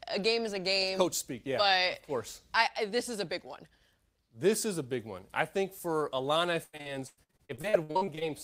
a game is a game. Coach speak, yeah. But of course, I, this is a big one. This is a big one. I think for Illini fans, if they had one game